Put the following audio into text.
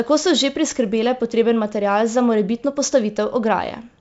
Tako so že priskrbele potreben material za morebitno postavitev ograje.